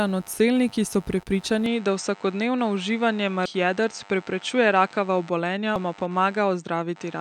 ranocelniki so prepričani, da vsakodnevno uživanje mareličnih jedrc preprečuje rakava obolenja oziroma pomaga ozdraviti